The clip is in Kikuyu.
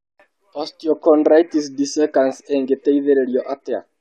Osteochondritis dissecans ĩngĩteithĩrĩrio atĩa?